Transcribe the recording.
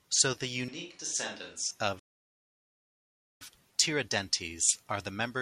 So the unique descendants of Tiradentes are the members